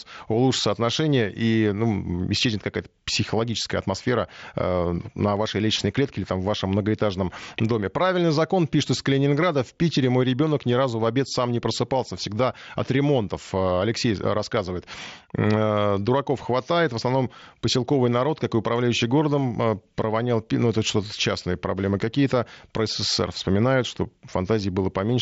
улучшится отношение и ну, исчезнет какая-то психологическая атмосфера э, на вашей личной клетке или там в вашем многоэтажном доме. Правильный закон пишет из Калининграда. В Питере мой ребенок ни разу в обед сам не просыпался. Всегда от ремонтов. Э, Алексей э, рассказывает. дураков хватает. В основном поселковый народ, как и управляющий городом, провонял... Ну, это что-то частные проблемы какие-то. Про СССР вспоминают, что фантазии было поменьше,